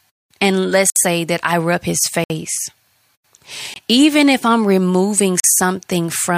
and let's say that I rub his face, even if I'm removing something from